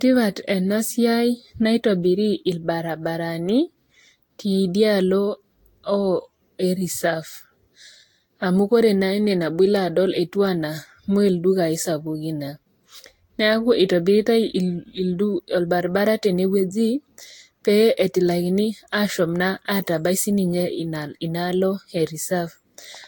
tipat ena siai naitobiri ilbaribarani te idialo e reserve amu ore naa ine nabo ilo adol etu anaa me ildukain sapukin naa,. Neaku eitobiritai ilbaribarani tene wueji pee etilakini ashom atabai sii ninye inaalo e reserve